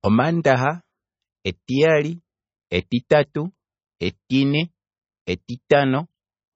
Omaandaha, etiyali, etitatu, etine, etitano,